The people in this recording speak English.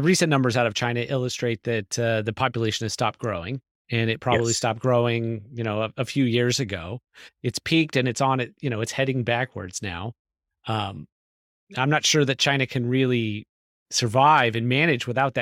recent numbers out of China illustrate that uh, the population has stopped growing, and it probably yes. stopped growing, you know, a, a, few years ago. It's peaked and it's on it. You know, it's heading backwards now. Um, I'm not sure that China can really survive and manage without